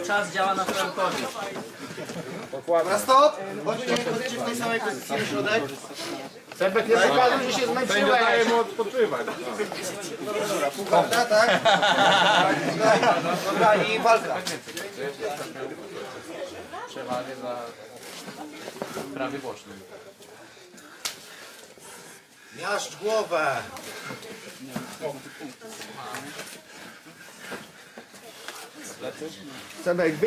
czas działa na twoją korzyść. Dokładnie. Na stop. Chodźcie w tej samej pozycji na środek. Sebek nie pokazał, że się zmęczyłeś. Daje mu odpoczywać. Dobra, pucharda, tak? Dobra, i walka. Przewagę za prawie bocznym. Miażdż głowę! Sebek,